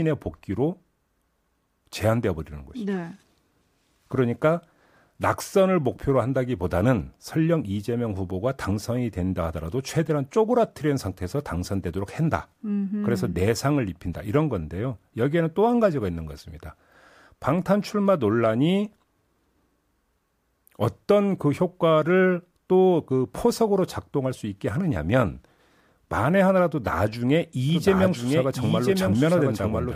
복귀로 제한되어 버리는 것이죠. 네. 그러니까 낙선을 목표로 한다기보다는 설령 이재명 후보가 당선이 된다 하더라도 최대한 쪼그라뜨린 상태에서 당선되도록 한다. 음흠. 그래서 내상을 입힌다. 이런 건데요. 여기에는 또 한 가지가 있는 것입니다. 방탄 출마 논란이 어떤 그 효과를 또그 포석으로 작동할 수 있게 하느냐면 만에 하나라도 나중에 이재명 수사가 정말로 전면화된다고